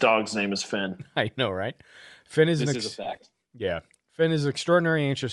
dog's name is Finn. I know, right? Finn is this an ex- is a fact. Yeah, Finn is an extraordinary anxious